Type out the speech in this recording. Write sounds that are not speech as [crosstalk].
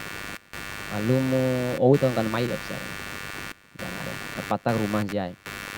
Alumu ou [unintelligible] mai lalope siare, jangare napataku rumana sia